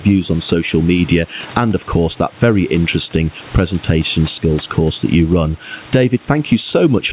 views on social media and, of course, that very interesting presentation skills course that you run. David, thank you so much